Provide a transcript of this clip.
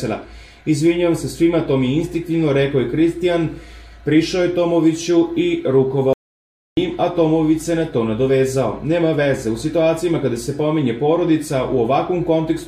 Izvinjavam se svima, to mi je instinktivno, rekao je Kristijan. Prišao je Tomoviću i rukovao njim, a Tomović se na to nadovezao. Nema veze, u situacijama kada se pominje porodica, u ovakvom kontekstu